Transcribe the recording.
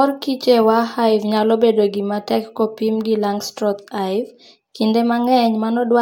mor kich e Warre Hive nyalo bedo gima tek kopim gi Langstroth Hive. Kinde mang'eny, mano